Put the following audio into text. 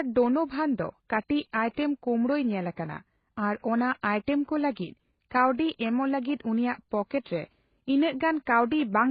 ᱰᱳᱱᱳᱵᱷᱟᱱ ᱫᱚ ᱠᱟᱹᱴᱤᱡ ᱟᱭᱴᱮᱢ ᱠᱳᱢᱲᱳᱭᱮ ᱧᱮᱞᱟᱠᱟᱱᱟ ᱟᱨ ᱚᱱᱟ ᱟᱭᱴᱮᱢ ᱠᱚ ᱞᱟᱹᱜᱤᱫ ᱠᱟᱹᱣᱰᱤ ᱮᱢᱚᱜ ᱞᱟᱹᱜᱤᱫ ᱩᱱᱤᱭᱟᱜ ᱯᱚᱠᱮᱴ ᱨᱮ ᱤᱱᱟᱹᱜ ᱜᱟᱱ ᱠᱟᱹᱣᱰᱤ ᱵᱟᱝ